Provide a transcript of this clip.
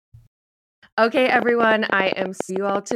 Okay, everyone, I am so you all to